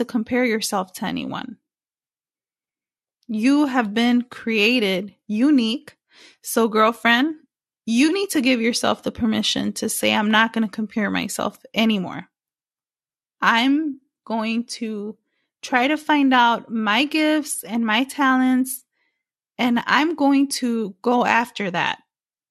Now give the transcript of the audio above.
compare yourself to anyone. You have been created unique. So, girlfriend, you need to give yourself the permission to say, I'm not going to compare myself anymore. I'm going to try to find out my gifts and my talents, and I'm going to go after that.